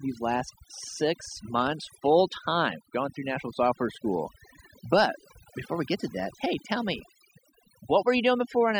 these last six months full time going through Nashville Software School. But before we get to that, hey, tell me, what were you doing before